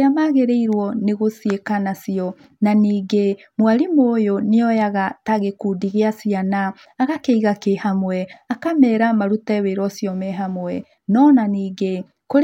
magĩrĩirwo nĩ gũciĩka nacio. Na ningĩ, mwarimũ ũyũ nĩ oyaga ta gĩkundi gĩa ciana, agakĩiga kĩhamwe, akamera marute wĩra ũcio mehamwe, no ona ningĩ, kũrĩ